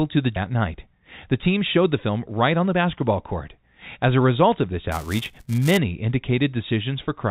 to the that night. The team showed the film right on the basketball court. As a result of this outreach, many indicated decisions for